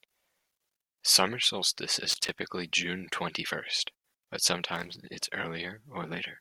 Summer solstice is typically June twenty-first, but sometimes it's earlier or later.